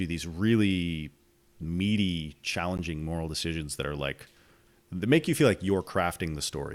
you these really meaty, challenging moral decisions that are like that make you feel like you're crafting the story